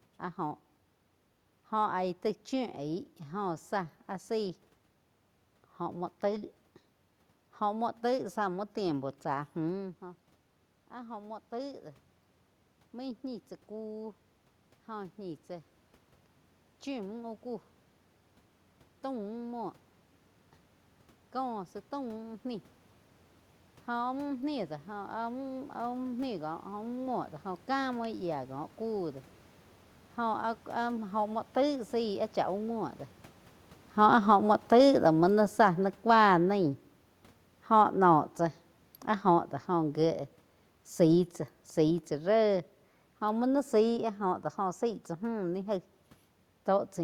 áh joh óh aíg taí chíu aig jóh zá áh zaí óh múo taig, óh múo taig zá muo tiempo tsá múh joh áh óh múo taig do main ñi tsá kuh jóh ñi tsá chíu múo uh kuh taúm múh úh múo có tsi taúm múh úh nih jó áh úh nih do joh áh mú-áh mú úh ni do jó úh múo do ká múo gíe yía cóh ku do jóa áh-áh óho múo taig zaí áh chá úh múo do. Jó áh óh múo taig do múo ná zá ni cúa naí jóh noh tsáh áh joh dóh óh gíe zaí tsá, zaí tsá ré óh múo naí zái áh óh do joh zaí tsá múh ni jaig tó chá